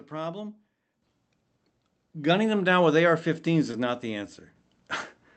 problem. Gunning them down with AR 15s is not the answer.